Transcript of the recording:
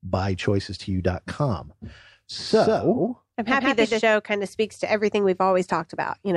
by choicestoyou.com. So I'm happy this show kind of speaks to everything we've always talked about. You